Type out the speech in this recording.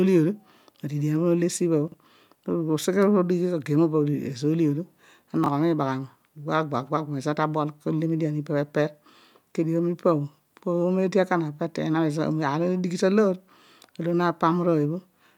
ole olo gibha olo agei amabobho ezo olo ole esi bha bho olo gbuak ghuala mezo olo ana ta ale meedian bho omeedi pa bho peeteeny aar olo eedi nedighi ta loor aru na pam rooy